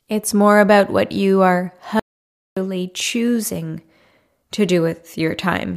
it's more about what you are habitually choosing to do with your time.